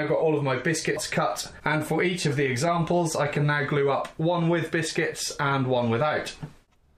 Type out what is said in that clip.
got all of my biscuit slots cut, and for each of the examples, I can now glue up one with biscuits and one without.